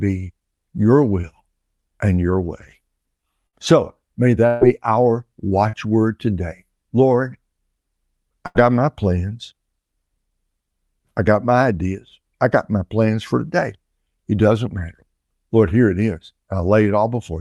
be your will and your way. So may that be our watchword today. Lord, I got my plans. I got my ideas. I got my plans for today. It doesn't matter. Lord, here it is. I lay it all before